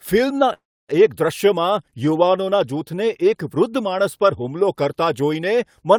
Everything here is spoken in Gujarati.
ફિલ્મના એક દૃશ્યમાં યુવાનોના જૂથને એક વૃદ્ધ માણસ પર હુમલો કરતા જોઈને મને